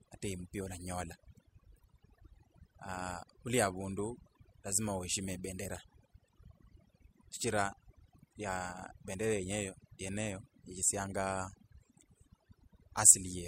ata mp olanyola, aaah vuli avundu lazima weshime bendera shichira bendera ya yenyeyo yeneyo yechesyanga asli